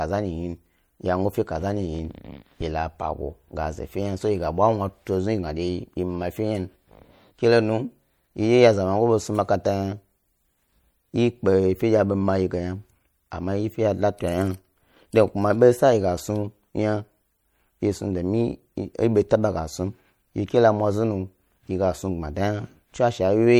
za niyi yin, wyegofe ke za nyi yin, yi la epa go so yi ga bwa wnu tu zni yi ga yi mama fe hna ke lonum yidye ya zamagoyi ba snu makata yna, yi kpe fen dye a be ma. Yi ge nynam amma efe ndye ya latu yna hna, than ɓo kuma ɓe sa yi gas nu yna, yi snu domin yi ɓo taba ga snum ke la mwa zni nu yi gas nu gbmada hna tswashe a yi wyewye